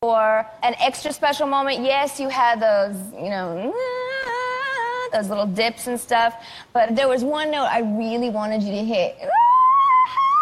for an extra special moment, yes, you had those, you know, those little dips and stuff, but there was one note I really wanted you to hit.